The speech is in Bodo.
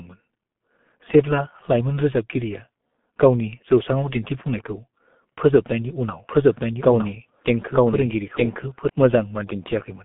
जादोंमोन जेब्ला लायमोन रोजाबगिरिया गावनि जौसांआव दिन्थिफुंनायखौ फोजोबनायनि उनाव गावनि देंखो फोरोंगिरिखौ मोजां मान दिन्थियाखैमोन।